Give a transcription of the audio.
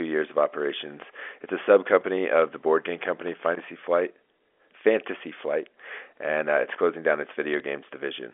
years of operations. It's a sub company of the board game company Fantasy Flight, Fantasy Flight, and uh, it's closing down its video games division.